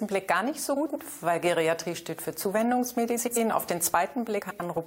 Blick gar nicht so gut, weil Geriatrie steht für Zuwendungsmedizin. Auf den zweiten Blick kann